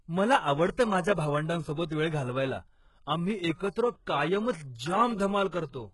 मला आवडतं माझ्या भावंडांसोबत वेळ घालवायला. आम्ही एकत्र कायमच जाम धमाल करतो.